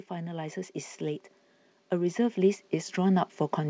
finalises its slate a Reserve List is drawn up for